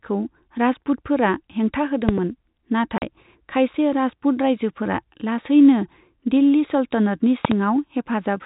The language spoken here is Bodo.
राजपुतफोरा हेंथा होदोंमोन, नाथाय खायसे राजपुत रायजोफोरा लासैनो दिल्लि सल्तनतनि सिङाव हेफाजाहोग्रा